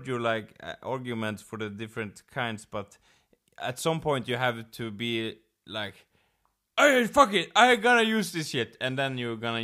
your like uh, arguments for the different kinds but at some point you have to be like oh fuck it i gotta use this shit and then you're gonna